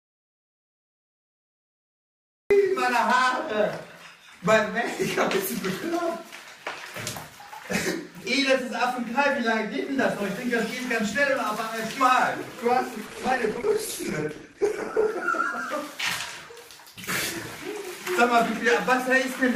Ih, meine Haare. Weil Mexiko ist ein bekloppt. Ehe, das ist affenkalt, wie lange geht denn das noch? Ich denke, das geht ganz schnell und aber erstmal. Du hast meine Brüste. Sag mal, was heißt denn